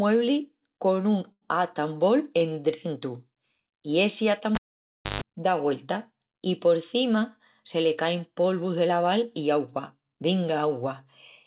muebli con un atambol endrentu. I essi atambol da güeltas. I porcima se le cain polvus de laval i augua, venga augua!